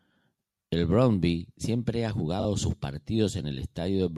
El Brøndby siempre ha jugado sus partidos en el estadio